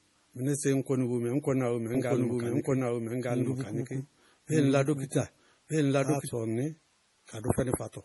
mɩnɩsɩɩ ñ kɔnɩ bómɛ ñŋ ŋ kɔnɩ bómɛ ŋñ gáŋ lɩmɔ ka gnɩkɩ, ññ dʋ búkú-búkú, bɩɩ ŋ lá dókita, báá sɔŋ nɩ ka dʋ fɛnɩ fátɔ,